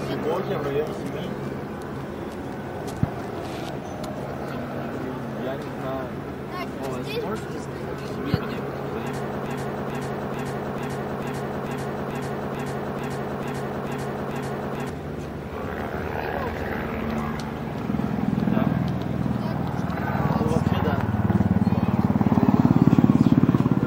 Сегодня в районе